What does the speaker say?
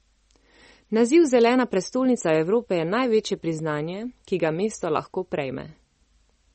Naziv zelena prestolnica Evrope je največje priznanje, ki ga mesto lahko prejme.